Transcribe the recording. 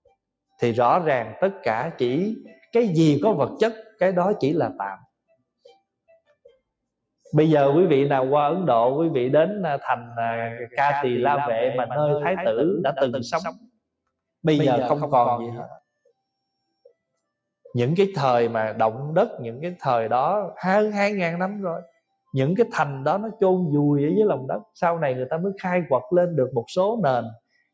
Thì rõ ràng tất cả chỉ cái gì có vật chất cái đó chỉ là tạm bây giờ quý vị nào qua ấn độ quý vị đến à, thành à, ca tỳ la vệ mà nơi thái tử đã từng sống bây giờ không còn gì hết những cái thời mà động đất những cái thời đó hơn hai ngàn năm rồi những cái thành đó nó chôn vùi ở dưới lòng đất sau này người ta mới khai quật lên được một số nền